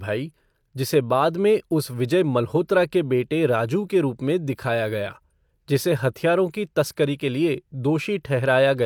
निभाई, जिसे बाद में उस विजय मल्होत्रा के बेटे राजू के रूप में दिखाया गया, जिसे हथियारों की तस्करी के लिए दोषी ठहराया गया